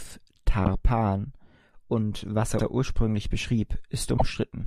„Tarpan“, und was er ursprünglich beschrieb, ist umstritten.